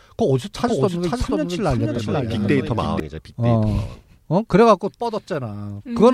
어디서 찾을 수 없는 거 3년치를 날렸단 말이야. 빅데이터 마왕이죠. 빅데이터. 어. 어? 그래 갖고 뻗었잖아. 음.